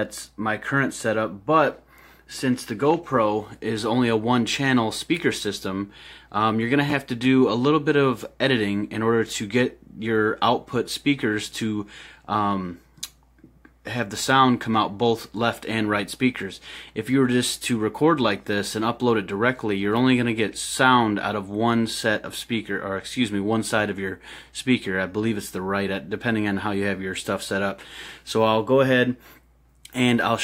That's my current setup, but since the GoPro is only a one channel speaker system, um, you're going to have to do a little bit of editing in order to get your output speakers to um, have the sound come out both left and right speakers. If you were just to record like this and upload it directly, you're only going to get sound out of one set of speaker, or excuse me, one side of your speaker. I believe it's the right, depending on how you have your stuff set up. So I'll go ahead and I'll